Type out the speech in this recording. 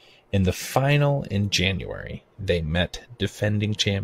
In the final in January, they met defending